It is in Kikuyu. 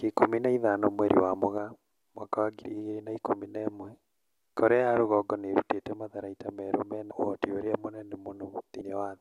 ikũmi na ithano mweri wa Mũgaa mwaka wa ngiri igĩrĩ na ikũmi na ĩmwe Korea ya rũgongo nĩ ĩrutĩte matharaita merũ mena ũhoti ũrĩa mũnene mũno thĩinĩ wa